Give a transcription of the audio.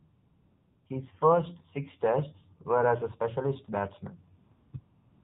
His first six Tests were as a specialist batsman.